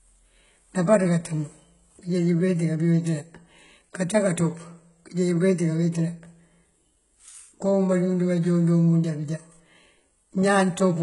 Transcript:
nampaţ kantamb kënjeeji búweti kabi wetina, kata kanţop kënjeej búweti kabi wetina. Kooŋ balund bajon jába bujá ñaan ţopëba